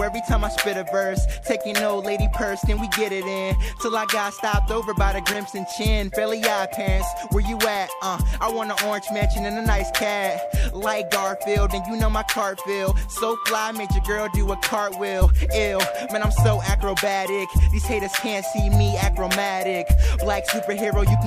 every time I spit a verse. Taking old lady purse, then we get it in. Till I got stopped over by the crimson Chin. Fairly eye parents, where you at? Uh, I want an orange mansion and a nice cat. Like Garfield, and you know my cart feel. So fly, made your girl do a cartwheel. Ill, man, I'm so acrobatic. These haters can't see me achromatic. Black superhero, you